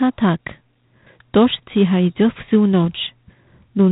tak. Deszcz cicha idzie wsiu noc. Luna